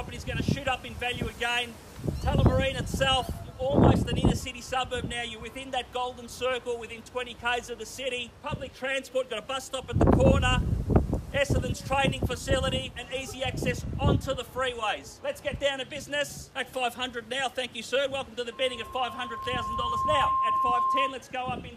properties are going to shoot up in value again. Tullamarine itself, almost an inner city suburb now. You're within that golden circle, within 20 k's of the city. Public transport, got a bus stop at the corner. Essendon's training facility and easy access onto the freeways. Let's get down to business. At 500 now, thank you, sir. Welcome to the betting at $500,000 now. At 510, let's go up in